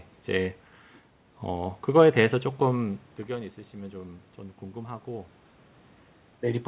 이제 어 그거에 대해서 조금 의견 있으시면 좀전 궁금하고 네